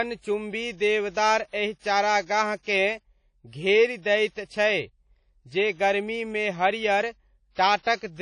चुम्बी देवदार एहि चारागाहकेँ घेरि दैत छै जे गर्मीमे हरियर टाटक